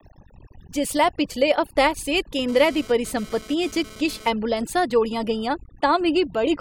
जिसलै पिछले हफ्तै सेह्त केंदरै दी परिसंपत्तियें च किश ऐंबुलैंसां जोड़ियां गेइयां तां मिगी बड़ी